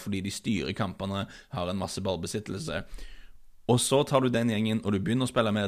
fordi de styrer kampene, har en masse ballbesittelse. Og så tar du den gjengen, og du begynner å spille mer